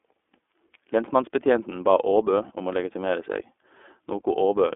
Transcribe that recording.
Lensmannsbetjenten bad Åbø om å legitimera seg , noko Åbø